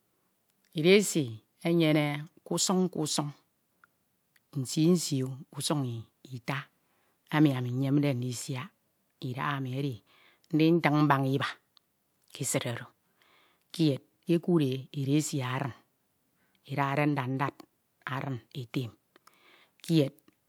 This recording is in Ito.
Edesi enyene ke usuñ, ke usuñ, nsii nsii usuñ ita emi ami nyemdendisiak idahami, edi nditin mbaña iba ke esid oro. Kied ekunde edesi aran, edade ndad ndad aran etem, kied